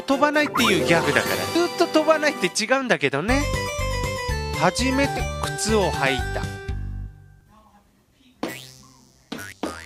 飛ばないっていうギャグだからずっと飛ばないって違うんだけどね初めて靴を履いた